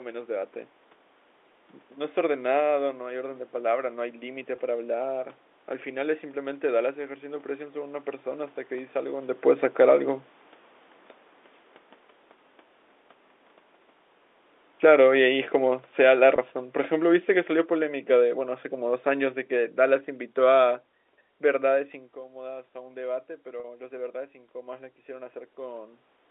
menos debate. No es ordenado, no hay orden de palabra, no hay límite para hablar. Al final es simplemente Dallas ejerciendo presión sobre una persona hasta que dice algo donde puede sacar algo. Claro, y ahí es como sea la razón. Por ejemplo, viste que salió polémica de, bueno, hace como dos años de que Dallas invitó a Verdades Incómodas a un debate, pero los de Verdades Incómodas la quisieron hacer con